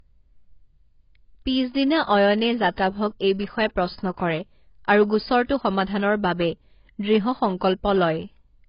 পিছদিনা অয়নে জাটাভক এই বিষয়ে প্ৰশ্ন কৰে আৰু গোচৰটো সমাধানৰ বাবে দৃঢ়সঙ্কল্প লয়।